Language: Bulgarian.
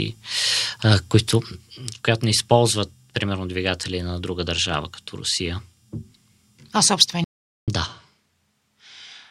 а, които, която не използват, примерно, двигатели на друга държава, като Русия. А собствени? Да.